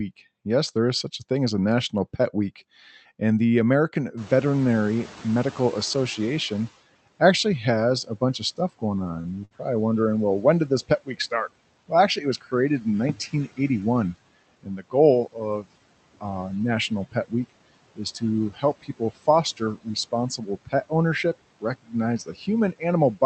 Week. Yes, there is such a thing as a National Pet Week. And the American Veterinary Medical Association actually has a bunch of stuff going on. You're probably wondering, well, when did this Pet Week start? Well, actually, it was created in 1981. And the goal of uh, National Pet Week is to help people foster responsible pet ownership, recognize the human animal